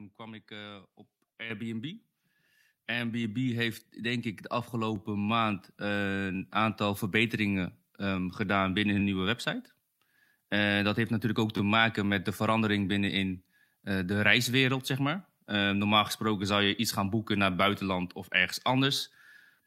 kwam ik eh, op Airbnb. Airbnb heeft denk ik de afgelopen maand eh, een aantal verbeteringen ehm, gedaan binnen hun nieuwe website. dat heeft natuurlijk ook te maken met de verandering binnenin de reiswereld, zeg maar. normaal gesproken zou je iets gaan boeken naar buitenland of ergens anders.